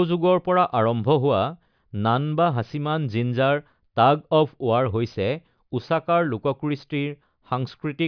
যুগৰ পৰা আৰম্ভ হোৱা Namba Hachiman Jinja tug of war হৈছে ওছাকাৰ লোককৃষ্টিৰ সাংস্কৃতিক